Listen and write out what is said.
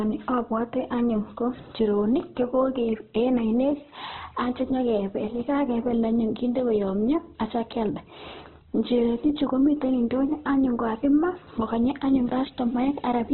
abwate anyuun ko nchirenik chekokeip eng ainet atyo nyekepel, ye kakepel anyun kinde koyomio atyo kialda. Nchirenik chu mitei indonyo anyun kokakimaa kokanye anyuun kastomaek anan